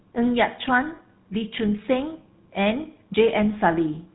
Ng Yat Chuan Lee Choon Seng and J M Sali